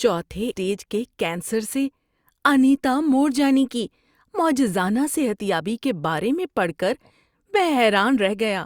چوتھے اسٹیج کے کینسر سے انیتا مورجانی کی معجزانہ صحت یابی کے بارے میں پڑھ کر میں حیران رہ گیا۔